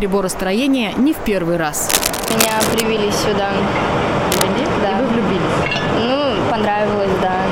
приборостроения не в первый раз. Меня привели сюда. Привели? Да. И вы влюбились? Ну, понравилось, да.